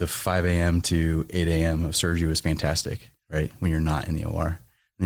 the 5 a.m. to 8 a.m. of surgery was fantastic, right? When you're not in the OR, then